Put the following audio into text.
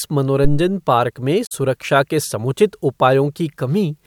मनोरंजन पार्क में सुरक्षा के समुचित उपायों की कमी